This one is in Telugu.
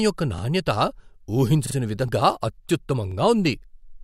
యొక్క నాణ్యత ఊహించని విధంగా అత్యుత్తమంగా ఉంది .